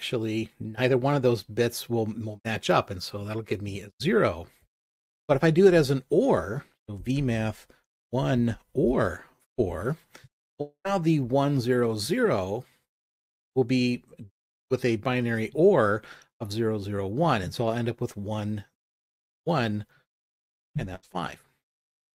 actually neither one of those bits will, will match up. And so that'll give me a 0. But if I do it as an OR, so VMath 1 OR 4, well, now the 1, 0, 0 will be with a binary OR of 0, 0, 1. And so I'll end up with 1, one, and that's five.